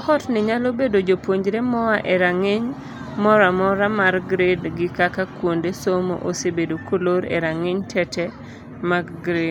Cohort ni nyalo bedo jopuonjre moa e rang'iny mora mora mar grade gi kaka kuonde somo osebedo kolor e rang'iny tete mag grades.